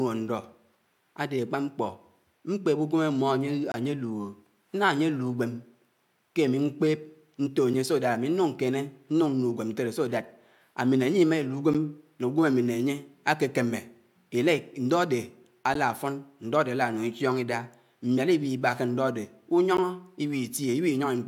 ñdó, ádé ákpá mkpó, mkpéb ùgwém ámó ányé ányé úìhò, ná ányé áhì ùgwém ké ámí mkpéb ñtó ányé so dát ámínùñ ñkéné ñnùñ ñnù ùgwém ñtéré so dát ámí ñné ányé ímá ílù ùgwém ñ’ùgwém ámí né ányé ákékémé ñdó ádé áláfón, ñdó ádé álánúñ íchíóñó idá mmiáró íwí íbá ké ñdó ádé, ùyóñó íw’ítíé, íwíyíñ ímkpóñ